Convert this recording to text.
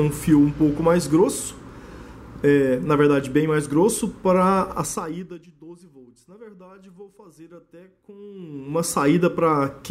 um fio um pouco mais grosso é, na verdade, bem mais grosso para a saída de 12 volts. Na verdade, vou fazer até com uma saída para